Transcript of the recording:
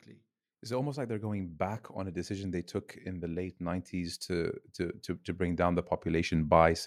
it's almost like they're going back on a decision they took in the late 90s to, to, to, to, bring down the population by